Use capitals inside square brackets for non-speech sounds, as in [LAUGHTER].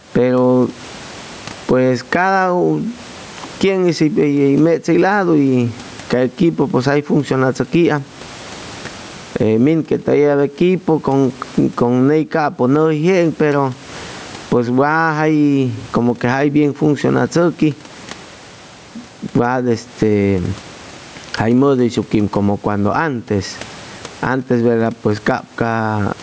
pero pues [HESITATION] quienes hʉy mechʉ hʉy ladu y y ca equipu pues jay funcionachʉquiam e minquetʉ eyab equipo con con ney capʉ nʉji jeeŋ pero pues wa jay como que jay bien funcionachʉqui wat este jay mʉdʉyshuqiam como cuando antes antes verda pues cap ca